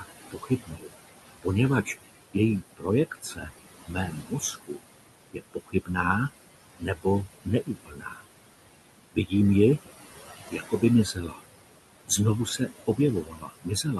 pochybnou, poněvadž její projekce v mém mozku je pochybná nebo neúplná. Vidím ji, jako by mizela. Znovu se objevovala, mizela,